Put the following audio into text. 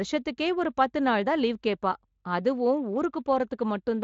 வருஷத்துக்கே ஒரு பத்து நாள் தான் லீவ் கேப்பா, அதுவும் ஊருக்கு போறத்துக்கு மட்டும்